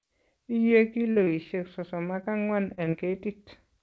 Iye kilosiek sosom ak angwan en ketit.